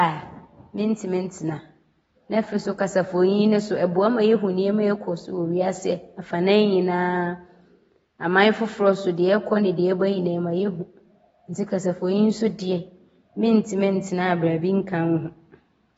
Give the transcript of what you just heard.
mentim ntena ne afei so kasafonin no so, ɔboa ma yɛhu nnoɔma a ɔrekɔ so wɔ wiase afanan nyinaa. Aman afoforɔ so, deɛ ɔrekɔ ne deɛ ɔreba ɔma yɛhu nti kasafonin so deɛ mentim ntena a abrɛ a bi nka nho.